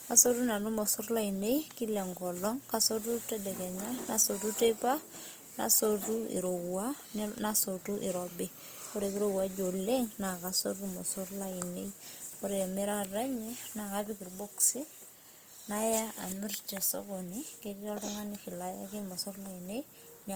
Asotu nanu irmosor lainei kila enkolong',kasotu tedekenya, nasotu teipa, nasotu irowua, nasotu irobi. Ore pe irowuaju oleng',nakasotu irmosor lainei. Ore emirita enye, nakapik irbokisi, naya namir tesokoni, ketii oltung'ani oshi layaki irmosor lainei,[]